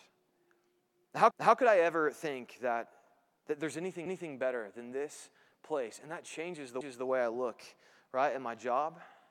How could I ever think that, that there's anything better than this place? And that changes the way I look, right, at my job,